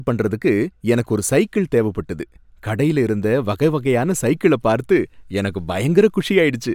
பண்றதுக்கு எனக்கு ஒரு சைக்கிள் தேவைப்பட்டது, கடையில இருந்த வகை வகையான சைக்கிள பார்த்து எனக்கு பயங்கர குஷியாயிடுச்சு